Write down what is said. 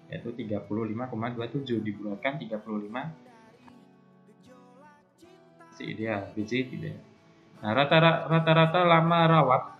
yaitu 35,27 dibulatkan 35 si ideal BJ tidak nah rata-rata lama rawat